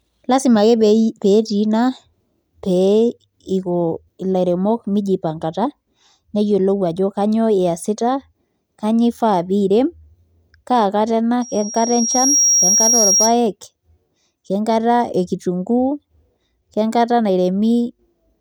ilasima ake pee etii ina pee iko ikilkumok mijipangata neyiolou ajo kanyioo eesita kanyioo ifaa pee irem kegata oo ilpayek kengata ekitunguu kengata nairemi